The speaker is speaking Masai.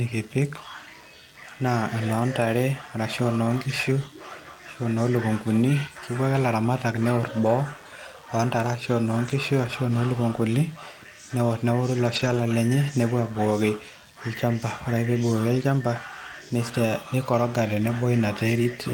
nekiimpim naa enoo ntare arashu aa enoo noishu arashu enoo likunkuni kepu ake ilaramatak newor boo oo ntare arashu enoo nkishu ashuu enoo lukunkuni neworu ilo shala lenye nepuo abukoki olchampa oree ake pee ebukokini olchampa nei koroga teneboo weina terit